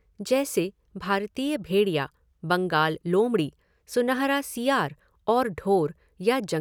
जैसे भारतीय भेड़िया, बंगाल लोमड़ी, सुनहरा सियार और ढोर या